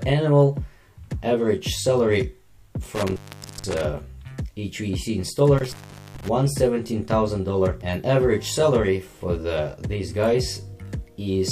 annual average salary from uh, HVAC installers one seventeen thousand dollar and average salary for the these guys is